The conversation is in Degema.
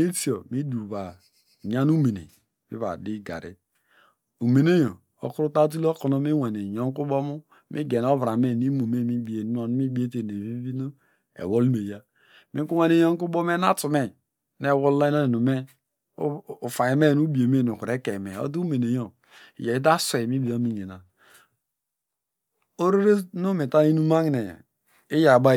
inwiesho miduvanyanumene mira di gari umeneyo okurutatule okunu iminuaane genovrame nu imome nu mibien nu enumibiete ewolmeya mikuru nyonkubo mu enatume nu ewlohen nume ufanyme nu ubieme odu umeneyo yo idaswey nu mebine okunu miyena orerenuenietan inumahine iyaba